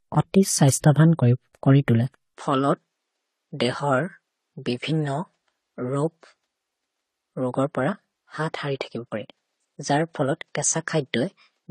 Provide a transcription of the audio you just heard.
अति सैस्तभन् करितुले, फलोत् देहर् बिभिन रोब् रोगर् प्रए हत् हरि थेकेब् करि। जर फलोत् गस खैतो ए